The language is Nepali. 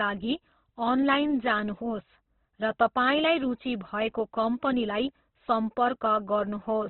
लागि अनलाइन जानुहोस् र तपाईँलाई रुचि भएको कम्पनीलाई सम्पर्क गर्नुहोस्।